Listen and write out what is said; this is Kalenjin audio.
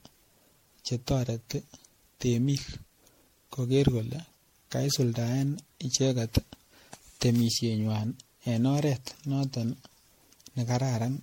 Che toreti temik koger kole kaisuldaen icheget temisienywa en oret noton ne kararan